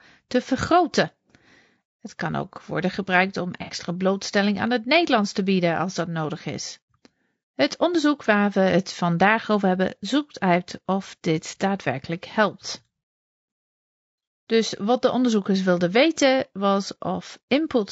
te vergroten. Het kan ook worden gebruikt om extra blootstelling aan het Nederlands te bieden als dat nodig is. Het onderzoek waar we het vandaag over hebben zoekt uit of dit daadwerkelijk helpt. Dus wat de onderzoekers wilden weten was of input